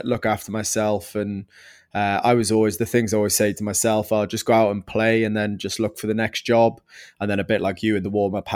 look after myself and uh, I was always the things I always say to myself I'll just go out and play and then just look for the next job. And then a bit like you in the warm up,